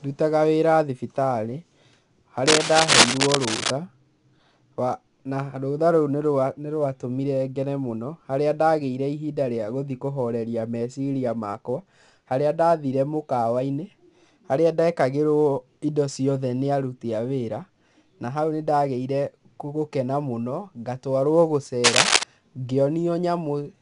Ndutaga wĩra thibitarĩ harĩa ndaheirwo rũtha, na rũtha rũrũ nĩ rwatũmire ngene mũno. Harĩa ndagĩire ihinda rĩa gũthiĩ kũhoreria meciria makwa harĩa ndathire mũkawa-inĩ, harĩa ndekagĩrwo indo ciothe nĩ aruti a wĩra. Na hau nĩ ndagĩire gũkena mũno ngatwaro gũcera, ngĩonio nyamũ